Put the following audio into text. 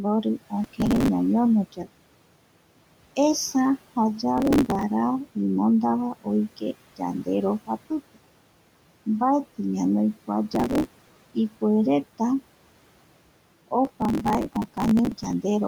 ökëre ñañonoyae, esa jayave ngara imondava oike yandero mbaeti ñanoi kua yave, ipuereta opa, mbae okañi yandero